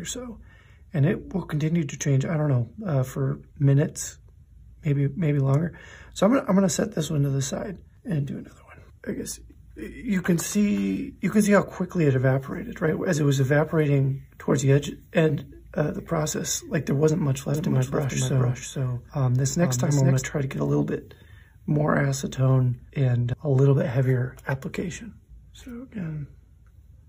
or so. And it will continue to change, I don't know, uh, for minutes, maybe maybe longer. So I'm gonna, I'm gonna set this one to the side and do another one. I guess you can see you can see how quickly it evaporated, right? As it was evaporating towards the edge and uh, the process, like there wasn't much left in my brush. So um, this next time I'm gonna try to get a little bit more acetone and a little bit heavier application. So again,